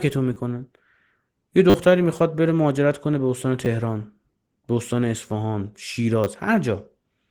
کمکتون میکنن یه دختری میخواد بره مهاجرت کنه به استان تهران به استان اصفهان شیراز هر جا